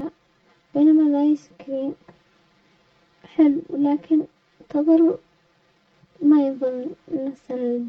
بينما الايس كريم حلو لكن تظل ما.